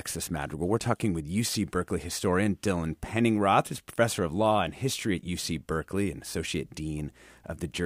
Alexis Madrigal. We're talking with UC Berkeley historian Dylan Penningroth, who's professor of law and history at UC Berkeley and associate dean of the